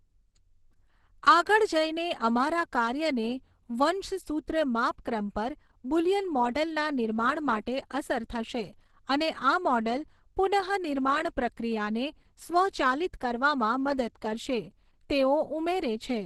આગળ જઈને, અમારા કાર્યને વંશસૂત્ર માપક્રમ પર બુલિયન મૉડલના નિર્માણ માટે અસર થશે અને આ મૉડલ પુનઃનિર્માણ પ્રક્રિયાને સ્વચાલિત કરવામાં મદદ કરશે, તેઓ ઉમેરે છે.